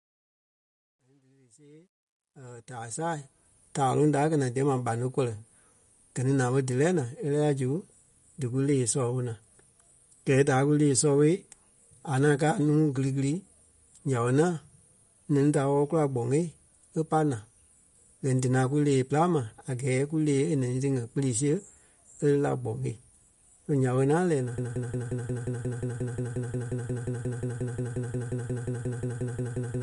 díniŋ ma. Gɛ ni dí dí see taa saa, taa loŋ da e kɛ̀ naa díyɛ ma ɓaleŋ-kɔlɛ. Gɛ ni naa ɓé dí lɛɛ naa e lɛ́ɛ la zu dí kú lée sɔlɔ ɓo naa. Gɛɛ da kú lée sɔlɔ ɓo a ŋaŋ kɛ́ a nuu kili kili, nyaa ɓé ŋaŋ nɛni da e wɔ́lɔ kula gbɔgee e pai naa. Gɛ ni dí ŋaŋ kú lɛ́ɛ pîlaŋ ma a gɛɛ kú lée e nɛnî ti ŋa kpiri síɣe e lí la gbɔgee. Nya ɓé e ŋaŋ lɛ́ɛ naa